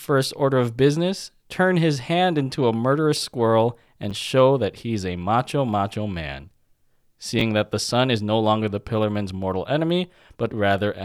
first order of business turn his hand into a murderous squirrel and show that he's a macho, macho man. Seeing that the sun is no longer the pillarman's mortal enemy, but rather an